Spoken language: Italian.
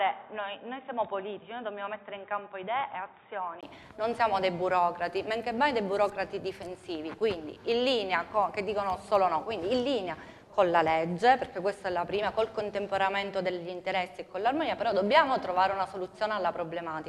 noi, noi siamo politici, noi dobbiamo mettere in campo idee e azioni, non siamo dei burocrati, men che mai dei burocrati difensivi, quindi in linea con, che dicono solo no, quindi in linea con la legge, perché questa è la prima, col contemperamento degli interessi e con l'armonia, però dobbiamo trovare una soluzione alla problematica.